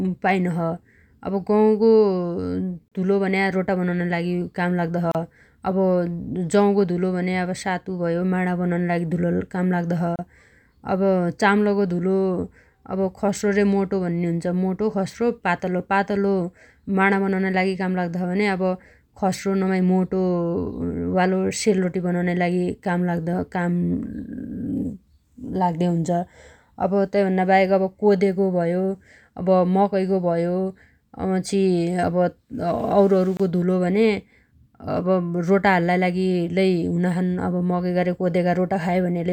पाइनो छ । अब गौगो धुलो भन्या रोटा बनाउनाइ लागि काम लाग्दो छ । अब जौगो धुलो भन्या अब सातु भयो माणा बनाउनाइ लागि धुलो काम लाग्दो छ । अब चाम्लगो धुलो अब खस्रो रे मोटो भन्ने हुन्छ । माटो, खस्रो, पातलो । पातलो अब माणा बनाउनाइ लागि काम लाग्दो छ भने अब खस्रो नमाइ मोटोवालो सेल रोटी बनाउनाइ लागि काम लाग्दो छ काम लाग्दे हुन्छ । अब तैभन्नाबाहेक अब कोदेगो भयो अब मकैगो भयो वपछी अब औरु औरुगो धुलो भने अब रोटा हाल्लाइ लागि लै हुनाछन् । अब मकैगा रे कोदेगा रोटा खायो भनेलै